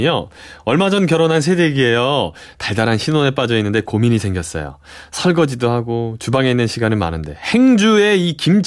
얼마 전 결혼한 새댁이에요. 달달한 신혼에 빠져 있는데 고민이 생겼어요. 설거지도 하고 주방에 있는 시간은 많은데 행주에 이